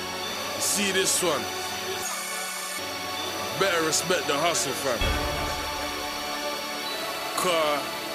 See this one. Better respect the hustle, fam. Car.